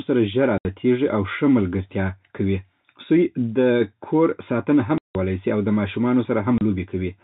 سره ژر عادتېژي او شه ملګرتيا کوي. سوی د کور ساتنه هم کولی شي او د ماشومانو سره هم لوبې کوي.